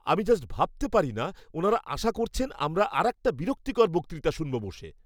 আমি জাস্ট ভাবতে পারিনা ওনারা আশা করছেন আমরা আরেকটা বিরক্তিকর বক্তৃতা শুনব বসে!